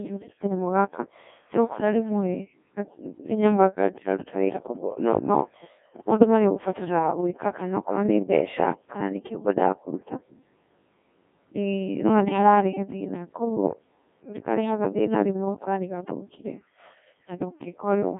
ngĩhũthĩra kanyamũ gaka, nĩ ũgũkora rĩmwe kanyamũ gaka gatiraruta wĩra kũguo maũndũ marĩa ũgũbatara gũĩka kana okorwo nĩ mbeca, kana nĩ kĩ ũkwendaga kũruta, nĩ ũrona nĩ hararehe thĩna kũgũo nĩ harehaga thĩna rĩmwe ũgakora nĩ gathũkire na ndũngĩka ũria